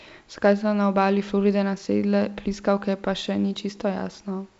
Zakaj so na obali Floride nasedle pliskavke, pa še ni čisto jasno.